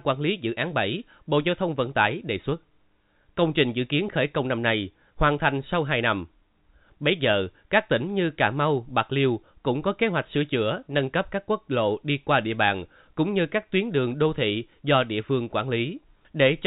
Quản lý Dự án 7, Bộ Giao thông Vận tải đề xuất. Công trình dự kiến khởi công năm nay, hoàn thành sau 2 năm. Bây giờ, các tỉnh như Cà Mau, Bạc Liêu cũng có kế hoạch sửa chữa, nâng cấp các quốc lộ đi qua địa bàn, cũng như các tuyến đường đô thị do địa phương quản lý, để